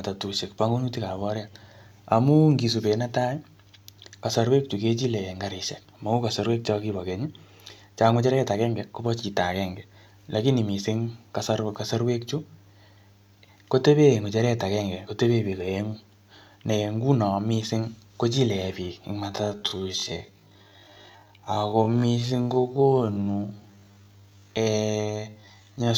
matatushek bongonutikab oret amun ngisupen neta kosorwechu kechilekei en garishek mou kosorwek chon kibo kenyi chon Ki kecheret agenge Kobo chito akenge lagini mising kosorwe chu kotepe kecheret agenge ngunon mising kochilekee biik en matatushek Ako mising kokonu